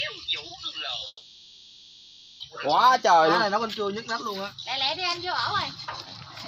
quá trời Cái này nó bên chua nhức nách luôn á. Lẹ lẹ đi anh vô ổ rồi.